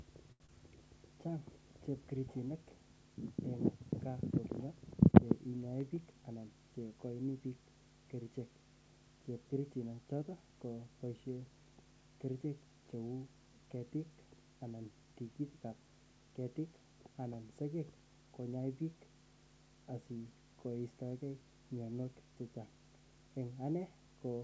Chang' chepkerichinik chinyoe biik anan cheikoin biik kerichek, boisien ichek kerichek chebo ketik anan tikitik ab ketik anan sokek konyoe biik asikoistoeke myonwogik chechang',en ane